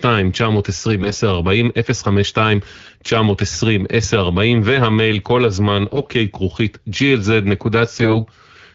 052-920-1040, 052-920-1040 והמייל כל הזמן אוקיי כרוכית glz.co.il,